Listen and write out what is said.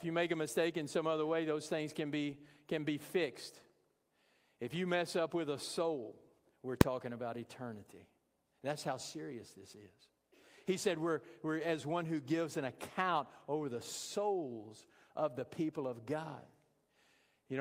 you make a mistake in some other way, those things can be, can be fixed. If you mess up with a soul, we're talking about eternity. That's how serious this is. He said, we're, we're as one who gives an account over the souls of the people of God. You